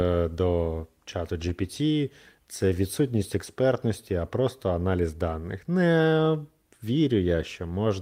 е, до чату GPT це відсутність експертності, а просто аналіз даних. Не вірю я, що можна.